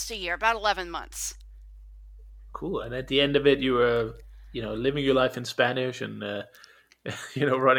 a year, about 11 months. Cool. And at the end of it, you were, you know, living your life in Spanish and, uh, you know, running